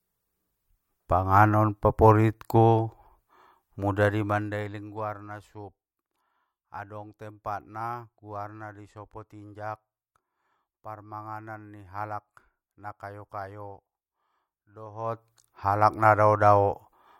Pangganon paporitku, muda di mandailing goaarna sup, adong tempatna guarna sopo tinjak, parmanganan ni hala na kayo kayo, dohot alak nadao dao,